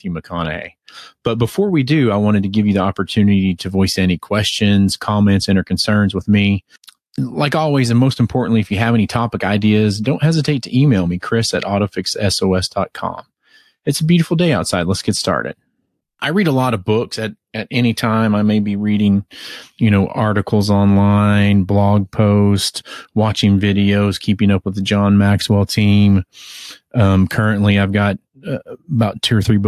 McConaughey. But before we do, I wanted to give you the opportunity to voice any questions, comments, and or concerns with me. Like always, and most importantly, if you have any topic ideas, don't hesitate to email me, Chris at autofixsos.com. It's a beautiful day outside. Let's get started. I read a lot of books at, at any time. I may be reading, you know, articles online, blog posts, watching videos, keeping up with the John Maxwell team. Um, currently, I've got uh, about two or three